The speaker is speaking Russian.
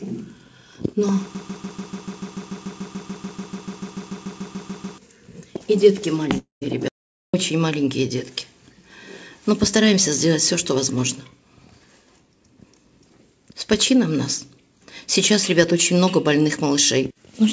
Но И детки маленькие, ребята. Очень маленькие детки. Но постараемся сделать все, что возможно. С почином нас. Сейчас, ребят, очень много больных малышей. Ну